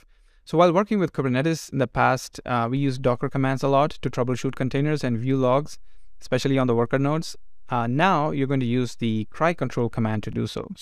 So while working with Kubernetes in the past, uh, we used Docker commands a lot to troubleshoot containers and view logs, especially on the worker nodes. Uh, now you're going to use the cry control command to do so. So